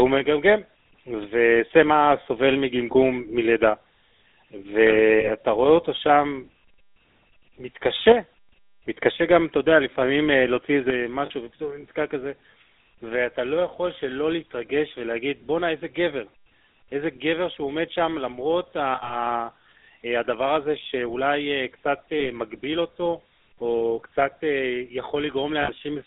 מגמגם, וסמה סובל מגמגום מלידה. ואתה רואה אותו שם מתקשה, מתקשה גם, אתה יודע, לפעמים אה, להוציא איזה משהו ופתאום נתקע כזה, ואתה לא יכול שלא להתרגש ולהגיד, בואנה איזה גבר. איזה גבר שהוא עומד שם למרות ה... אה, הדבר הזה שאולי אה, קצת אה, מגביל אותו, או קצת יכול לגרום לאנשים